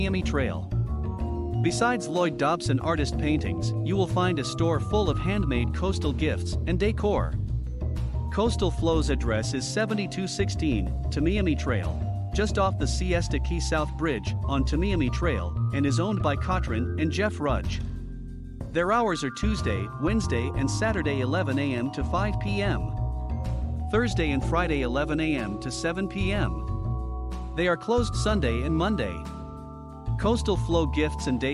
Tamiami Trail. Besides Lloyd Dobson artist paintings, you will find a store full of handmade coastal gifts and decor. Coastal Flow's address is 7216 Tamiami Trail, just off the Siesta Key South Bridge on Tamiami Trail, and is owned by Cotran and Jeff Rudge. Their hours are Tuesday, Wednesday, and Saturday 11 a.m. to 5 p.m. Thursday and Friday 11 a.m. to 7 p.m. They are closed Sunday and Monday. Coastal Flow Gifts and